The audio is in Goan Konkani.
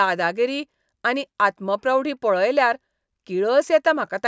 दादागिरी आनी आत्मप्रौढी पळयल्यार किळस येता म्हाका